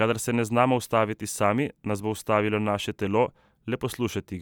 Kadar se ne znamo ustaviti sami, nas bo ustavilo naše telo, le poslušati